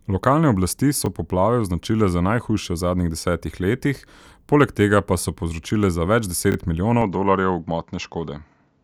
Lokalne oblasti so poplave označile za najhujše v zadnjih desetih letih, poleg tega pa so povzročile za več deset milijonov dolarjev gmotne škode.